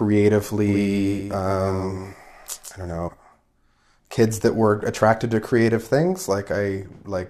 creatively, um, I don't know, kids that were attracted to creative things. Like I like